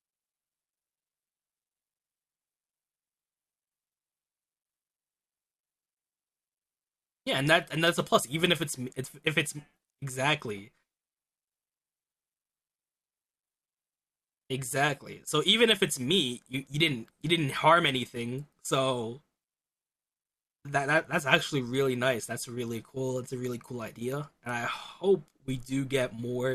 Yeah, and that and that's a plus. Even if it's it's if it's exactly exactly. So even if it's me, you, you didn't you didn't harm anything. So that, that that's actually really nice. That's really cool. It's a really cool idea, and I hope we do get more